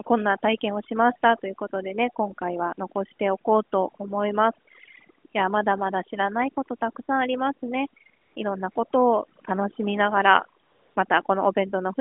こんな体験をしましたということでね、今回は残しておこうと思います。いや、まだまだ知らないことたくさんありますね。いろんなことを楽しみながら、またこのお弁当の